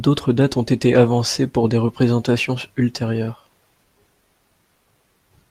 D'autres dates ont été avancées pour des représentations ultérieures.